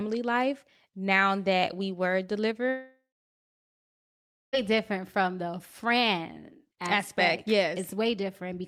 life now that we were delivered? way different from the friend aspect. aspect. Yes. It's way different